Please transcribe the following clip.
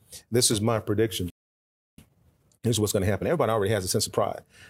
This is my prediction. This is what's going to happen. Everybody already has a sense of pride